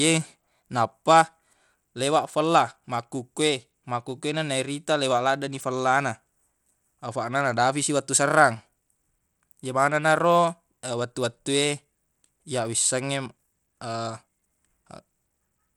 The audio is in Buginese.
nappa lewaq fella makkukue makkukuena nairita lewaq laddeq fella na afaq na nadafisi wettu serrang ye manenna ro wettu-wettu e ya wissengnge